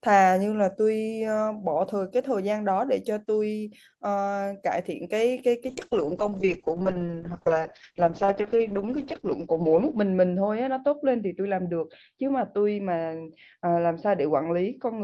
thà như là tôi ờ, bỏ thời cái thời gian đó để cho tôi ờ, cải thiện cái cái cái chất lượng công việc của mình hoặc là làm sao cho cái đúng cái chất lượng của mỗi một mình mình thôi á, nó tốt lên thì tôi làm được chứ mà tôi mà ờ, làm sao để quản lý con